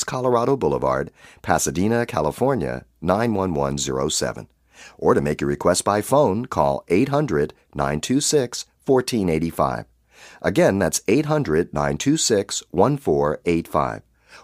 Colorado Boulevard, Pasadena, California, 91107. Or to make your request by phone, call 800 926 1485. Again, that's 800 926 1485.